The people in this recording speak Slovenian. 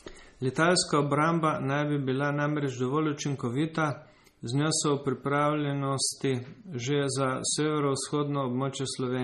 Letalska obramba naj bi bila namreč dovolj učinkovita, z njo so v pripravljenosti že za severovzhodno območje Slovenije.